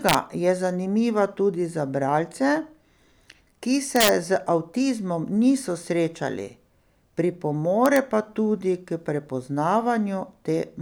je zanimiva tudi za bralce, ki se z avtizmom niso srečali, pripomore pa tudi k prepoznavanju te